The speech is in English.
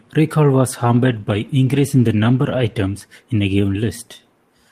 recall was hampered by increasing the number items in a given list.